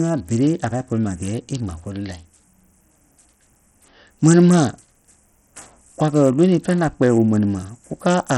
ǹyee-ŋa berei a pâi pɔri ma a gɛɛ maa kɔ̀ri la. Mɛni ma kwa kɛ́ lónoi é pîlaŋ la kpɛlɛɛ woo mɛni ma kúkaa a